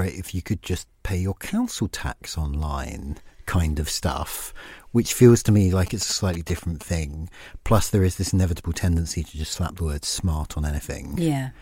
great if you could just pay your council tax online kind of stuff, which feels to me like it's a slightly different thing. Plus, there is this inevitable tendency to just slap the word smart on anything. Yeah.